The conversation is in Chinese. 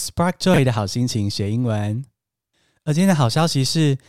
Spark Joy 的好心情学英文。而今天的好消息是，